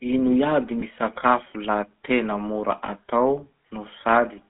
Ino iaby gny sakafo la tena mora atao no sady